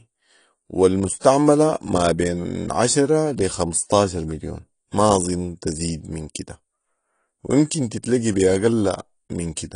والمستعمله مابين عشره لي خمسطاشر مليون ما اظنها تزيد من كده وامكن تتلقي بي اقل من كده